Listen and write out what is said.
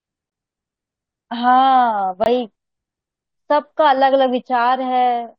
हाँ वही सबका अलग अलग विचार है